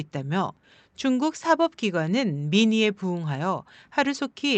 있다며 중국 사법기관은 민의에 부응하여 하루속히